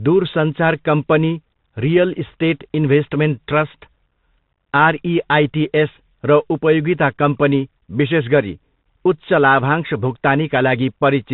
दुरसञ्चार company, real estate investment trust, REITs, र उपयोगिता company, विशेष गरी, उच्च लाभांश भुक्तानीका लागि परिचित